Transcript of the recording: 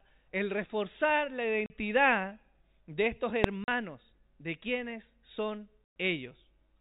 el reforzar la identidad de estos hermanos, de quienes son ellos.